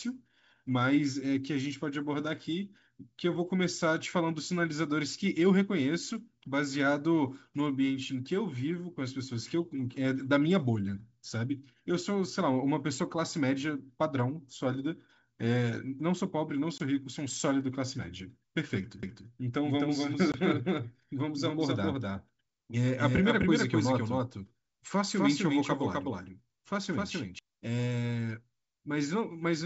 mas é que a gente pode abordar aqui, que eu vou começar te falando dos sinalizadores que eu reconheço, baseado no ambiente em que eu vivo, com as pessoas que eu, é, da minha bolha, sabe? Eu sou, sei lá, uma pessoa classe média padrão, sólida. É, não sou pobre, não sou rico, sou um sólido classe média. Perfeito. Então vamos, vamos abordar. É, a primeira coisa que eu noto Facilmente é o vocabulário. Facilmente. É, Mas não, mas